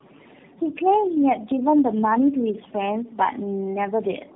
he claimed he had given the money to his friend but never did